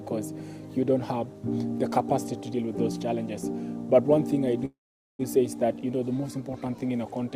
because you don't have the capacity to deal with those challenges. But one thing I do say is that you know the most important thing in a context